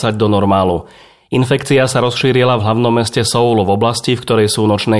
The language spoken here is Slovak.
do normálu. Infekcia sa rozšírila v hlavnom meste Soulu v oblasti, v ktorej sú nočné